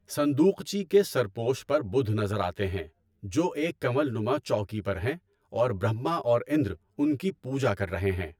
صندوقچی کے سرپوش پر بدھ نظر آتے ہیں جو ایک کنول نما چوکی پر ہیں اور برہما اور اندر ان کی پوجا کر رہے ہیں۔